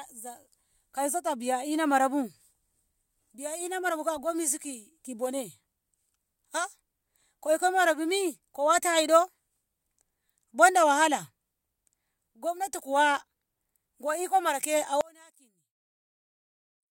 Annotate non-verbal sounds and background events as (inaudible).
za- kauso ta biya a ina marabu, biya a ina marabu a gomisu ki bone (hesitation) ko iko marabumi ko wati hai do? banda wahala. gobnati kuwa go iko marake a oni hakkinni,